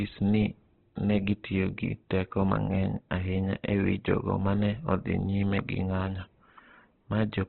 ni ne gitiyo gi teko mang’eny ahinya e wi jogo ma ne odhi nyime gi ng’anjo, ma